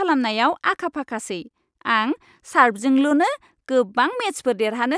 खालामनायाव आखाफाखासै। आं सार्भजोंल'नो गोबां मेचफोर देरहानो